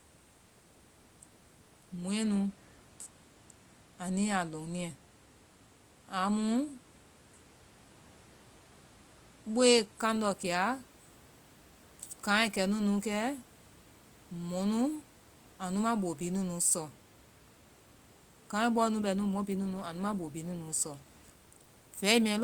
mɔɛnu anu ya lɔŋ niiɛ. Amu boe kaŋdɔ kia, kaŋɛ kɛ nunu kɛ, mɔnu, anu ma bo bi nunun sɔ. Kaŋɛ bɔ nu bɛ nu anu ma bo bi nunu sɔ. Vɛi mɛ